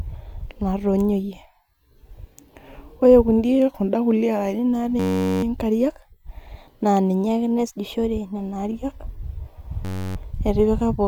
natonyoyie. Ore kunda kulie araeni natii nkariak, na ninye ake naisujishore nenaa ariak, etipika